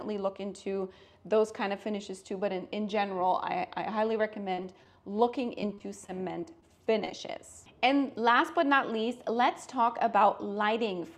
look into those kind of finishes too. But in, in general, I, I highly recommend looking into cement finishes. And last but not least, let's talk about lighting for